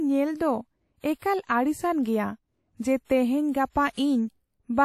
ᱧᱮᱞ ᱫᱚ ᱮᱠᱟᱞ ᱟᱹᱲᱤᱥᱟᱱ ᱜᱮᱭᱟ ᱡᱮ ᱛᱮᱦᱮᱧᱼᱜᱟᱯᱟ ᱤᱧ